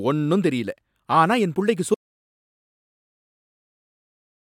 ஒன்னும் தெரியல, ஆனா என் புள்ளைக்கு